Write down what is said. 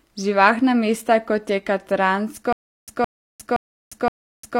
Živahna mesta, kot je Katransko,